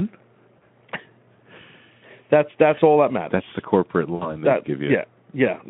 that's that's all that matters. That's the corporate line they that, give you. Yeah, yeah.